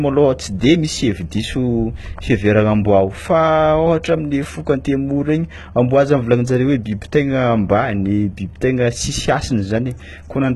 malôha tsy de misy hevi-diso fiheveragna amboa fa ôhatra am'le foko antemoro regny amboa zany volagnin-jareo hoe biby tegna ambany, biby tegna tsisy hasiny zany, kôa